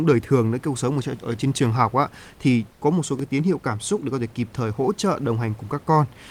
đời thường nữa cuộc sống mà ở trên trường học á thì có một số cái tín hiệu cảm xúc để có thể kịp thời hỗ trợ đồng hành cùng các con